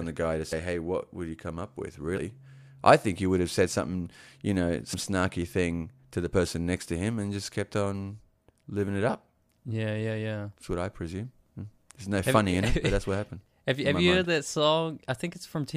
the guy to say. Hey, what would you come up with? Really, I think he would have said something. You know, some snarky thing to the person next to him, and just kept on living it up. Yeah, yeah, yeah. That's what I presume. Hmm. There's no have funny you, in it, but that's what happened. Have you, have you mind. heard that song? I think it's from Team